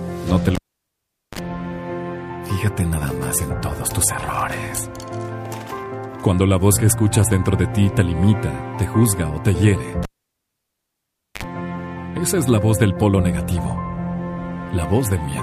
No te lo Fíjate nada más en todos tus errores. Cuando la voz que escuchas dentro de ti te limita, te juzga o te hiere, Esa es la voz del polo negativo, la voz del miedo.